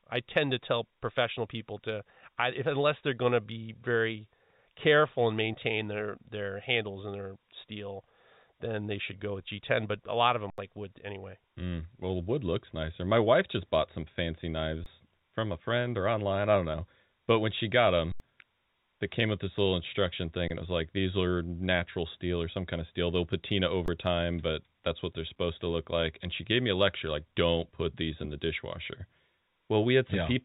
I tend to tell professional people to, I, if, unless they're going to be very careful and maintain their their handles and their steel, then they should go with G10. But a lot of them like wood anyway. Mm, well, wood looks nicer. My wife just bought some fancy knives from a friend or online. I don't know. But when she got them, they came with this little instruction thing, and it was like, these are natural steel or some kind of steel. They'll patina over time, but that's what they're supposed to look like. And she gave me a lecture like, don't put these in the dishwasher. Well, we had some yeah. people